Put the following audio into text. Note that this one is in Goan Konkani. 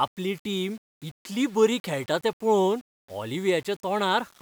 आपली टीम इतली बरी खेळटा तें पळोवन ऑलिव्हियाच्या तोंडार